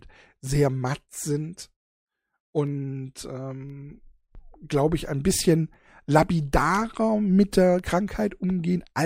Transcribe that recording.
sehr matt sind und, ähm, glaube ich, ein bisschen labidarer mit der Krankheit umgehen,